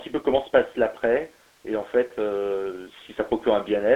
petit peu comment se passe l'après. Et en fait, euh, si ça procure un bien-être,